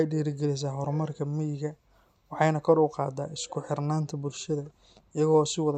dhiirrigelisaa horumarka miyiga, waxayna kor u qaadaa isku xirnaanta bulshada iyagoo si